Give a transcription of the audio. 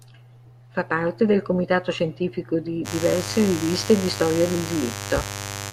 Fa parte del comitato scientifico di diverse riviste di storia del diritto.